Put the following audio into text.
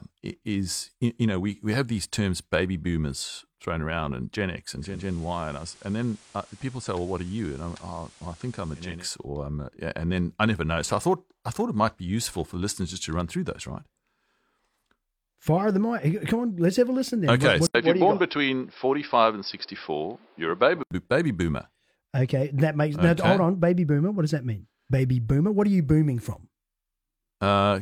is you know we, we have these terms baby boomers thrown around and Gen X and Gen Y and us and then uh, people say well what are you and I'm oh, I think I'm a Gen X or I'm a, and then I never know so I thought I thought it might be useful for listeners just to run through those right. Fire the mic Come on, let's have a listen then. Okay, what, what, so if you're born between 45 and 64, you're a baby baby boomer. Okay, that makes. Okay. Now, hold on, baby boomer. What does that mean? Baby boomer. What are you booming from? Uh,